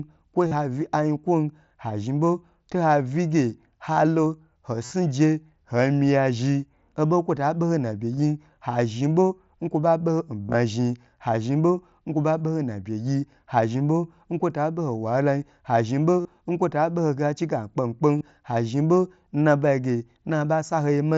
kwo wa vi ayinku ha zhn bo to ha vige halo hosi je homiya zhi oba kivota boho nabye gyi ha zhn bo kwoba be ho nba zhi yi zhn bo nkwo ba boho na begyi ha zhn bon kwota boho nwalayi ha zhn bo nkwota boh hachi nge akpe mi kpen, ha zhn bo nnabayi ge nnabosaho oye